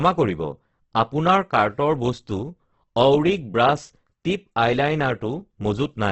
ক্ষমা কৰিব, আপোনাৰ কাৰ্টৰ বস্তু অউৰিক ব্ৰাছ টিপ আইলাইনাৰটো মজুত